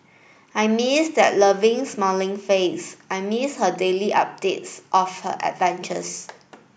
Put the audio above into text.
I miss that lovely smiling face I miss her daily updates of her adventures